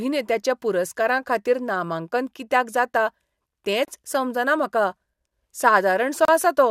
अभिनेत्याचें पुरस्कारांखातीर नामांकन कित्याक जाता तेंच समजना म्हाका. सादारणसो आसा तो.